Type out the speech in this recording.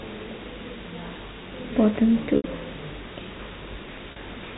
bottom two